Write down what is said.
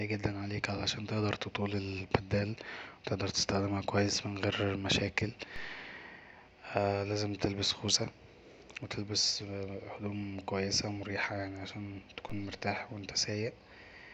جدا عليك عشان تقدر تطول البدال وتقدر تستخدمها كويس من غير مشاكل لازم تلبس خوذه وتلبس هدوم كويسه ومريحه يعني عشان تكون مرتاح وانت سايق,